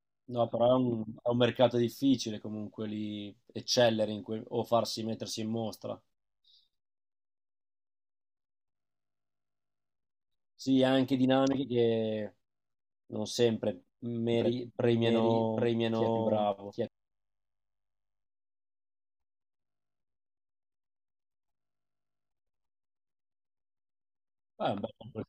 No, però è un, è un mercato difficile comunque lì eccellere in quel- o farsi mettersi in mostra. Sì, ha anche dinamiche che non sempre meri- premiano chi è più bravo. Ma È un bel,